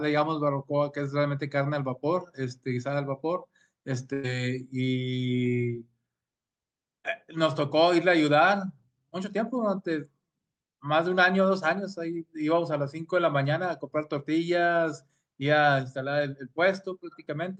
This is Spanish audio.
le llamamos barbacoa, que es realmente carne al vapor, este, guisada al vapor, este, y nos tocó irle a ayudar mucho tiempo, durante más de un año, dos años, ahí íbamos a las 5 de la mañana a comprar tortillas y a instalar el, el puesto prácticamente,